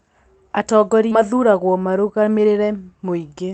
Atongoria mathuragũo marũgamĩrĩre mũingĩ